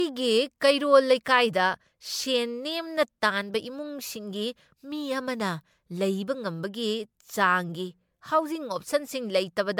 ꯑꯩꯒꯤ ꯀꯩꯔꯣꯜ ꯂꯩꯀꯥꯢꯗ ꯁꯦꯟ ꯅꯦꯝꯅ ꯇꯥꯟꯕ ꯏꯃꯨꯡꯁꯤꯡꯒꯤ ꯃꯤ ꯑꯃꯅ ꯂꯩꯕ ꯉꯝꯕꯒꯤ ꯆꯥꯡꯒꯤ ꯍꯥꯎꯖꯤꯡ ꯑꯣꯞꯁꯟꯁꯤꯡ ꯂꯩꯇꯕꯗ